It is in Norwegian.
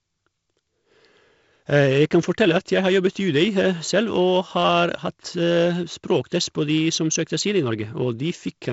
Jeg kan fortelle at jeg har jobbet i UDI selv, og har hatt språktest på de som søkte asyl i Norge, og de fikk